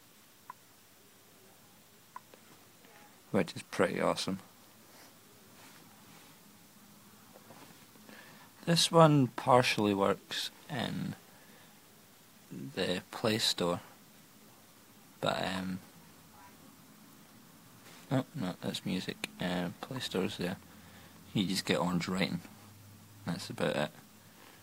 which is pretty awesome. This one partially works in the Play Store, but um, no, no, that's music. Uh, Play Store's there. You just get orange writing. That's about it.